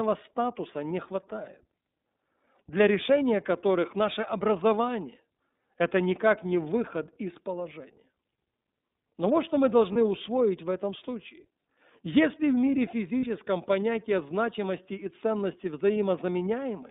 статуса не хватает, для решения которых наше образование, это никак не выход из положения. Но вот что мы должны усвоить в этом случае. Если в мире физическом понятия значимости и ценности взаимозаменяемы,